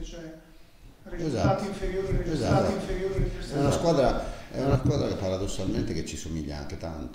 cioè risultati esatto. inferiori alle Esatto. È una squadra è una squadra che paradossalmente che ci somiglia anche tanto,